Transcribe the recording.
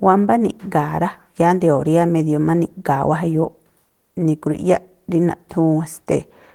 Wámbá niꞌga̱a̱ rá, yáá nde̱yo̱o̱ rí yáá medio má niꞌga̱a̱ wáa̱ jayuuꞌ, ni̱grui̱ꞌyáꞌ rí naꞌthúún e̱ste̱